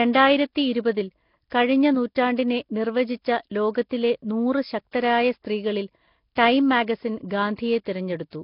രണ്ടായിരത്തിഇരുപത്തിൽ, കഴിഞ്ഞ നൂറ്റാണ്ടിനെ നിർവചിച്ച ലോകത്തിലെ നൂറ് ശക്തരായ സ്ത്രീകളിൽ ടൈം മാഗസിൻ ഗാന്ധിയെ തിരഞ്ഞെടുത്തു.